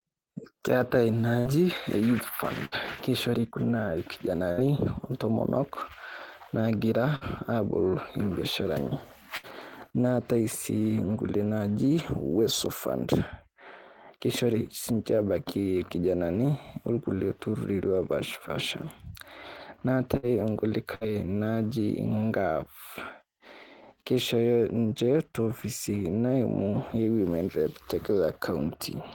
Keetae inaaji Youth fund keishori naaji irkijanani ontomok naagira aabol ibiasharani neetae sii inkulie naaji Uwezo fund keishori sininche ebaiki irkijanani orkulie turrurri loopaasha paasha, naatae inkulikae naaji Ngaaf keishoori ninche toonkopisini naiimu women representative te kila kaunti.